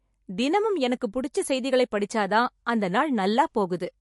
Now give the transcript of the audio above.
தினமும் எனக்கு புடிச்ச செய்திகளை படிச்சா தான் ,அந்த நாள் நல்லா போகுது.